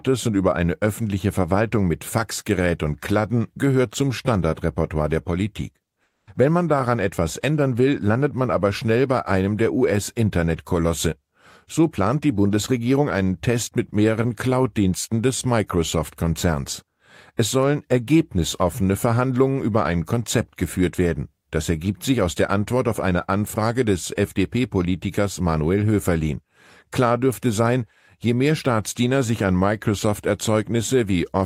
und über eine öffentliche Verwaltung mit Faxgerät und Kladden gehört zum Standardrepertoire der Politik. Wenn man daran etwas ändern will, landet man aber schnell bei einem der US-Internetkolosse. So plant die Bundesregierung einen Test mit mehreren Cloud-Diensten des Microsoft-Konzerns. Es sollen ergebnisoffene Verhandlungen über ein Konzept geführt werden. Das ergibt sich aus der Antwort auf eine Anfrage des FDP-Politikers Manuel Höferlin. Klar dürfte sein, je mehr Staatsdiener sich an Microsoft-Erzeugnisse wie